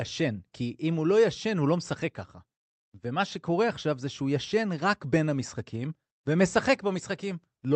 ישן, כי אם הוא לא ישן, הוא לא משחק ככה. ומה שקורה עכשיו זה שהוא ישן רק בין המשחקים, ומשחק במשחקים. לא